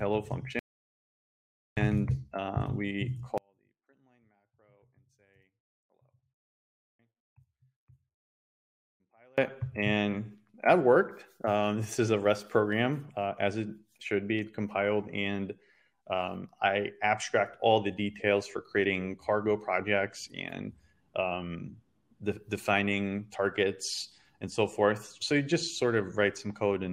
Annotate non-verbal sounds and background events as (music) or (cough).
hello function and uh, we call the print line macro and say hello compile it, and that worked. Um, (laughs) this is a Rust program, uh, as it should be compiled, and um, I abstract all the details for creating cargo projects and um, de defining targets and so forth. So you just sort of write some code and